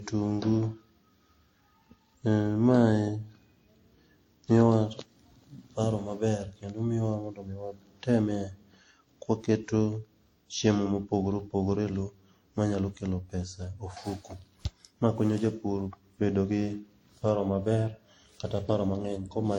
kitungu, Mae en miyowa paro maber kendo miyowa mondo mi watemie kwaketo chiemo mopogore opogpore e loo manyalo kelo pesa e ofuku.,Ma konyo japur bedo gi paro maber kata paro mang'eny komanyo